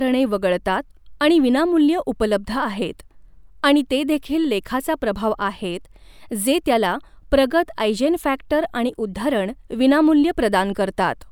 वगळतात आणि विनामूल्य उपलब्ध आहेत आणि ते देखील लेखाचा प्रभाव आहेत जे त्याला प्रगत ऐजेनफॅक्टर आणि उद्धरण विनामूल्य प्रदान करतात.